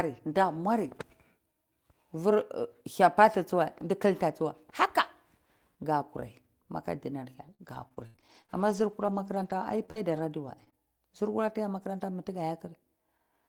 adamuari hya palu tsuwai ndi kilta tsuwai hatsa ga kurai aka dinar hyel ga kurai ama jir kura aka makaranta ai paidar adiwai zir kura ta ya makaranta mitigaya kiri